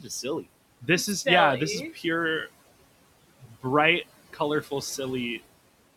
just silly. This is silly. yeah. This is pure bright colorful, silly,